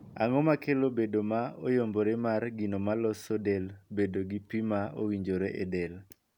Ang'o makelo bedo ma oyombore mar gino ma loso del bedo gi pii ma owinjore e del?